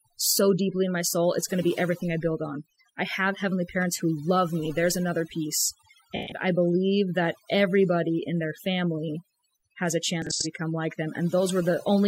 so deeply in my soul. It's going to be everything I build on. I have heavenly parents who love me. There's another piece. And I believe that everybody in their family has a chance to become like them. And those were the only